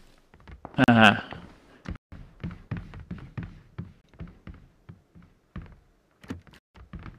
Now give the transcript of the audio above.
Uh huh.